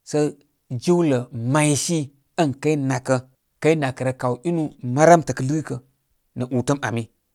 sə' jiwlə maysi ən kəy natkə kəy nabarkərə kaw i nu maramtə kə lɨkə, nə' utəm ami.